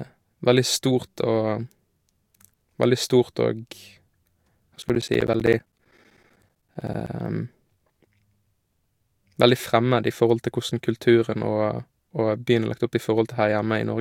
veldig stort og Veldig stort og, hva skal du si, veldig veldig fremmed i forhold til kossen kulturen og og byen er lagt opp i forhold til her hjemme i Norge.